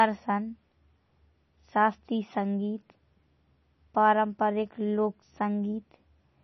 दर्शन शास्त्रीय संगीत पारंपरिक लोक संगीत।